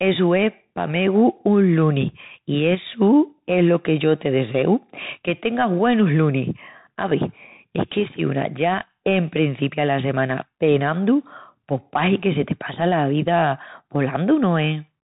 essu es pa megu un lunis i essu es lo que yo te deseu, que tengas güenus lunis! Ave, es que si una ya emprencipia la seman penandu pos pahi que se te passa la vida volandu, no es?